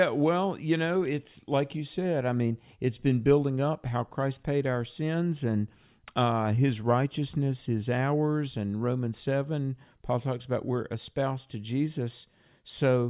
well, you know, it's like you said, I mean, it's been building up how Christ paid our sins and uh, his righteousness is ours. And Romans 7, Paul talks about we're espoused to Jesus. So,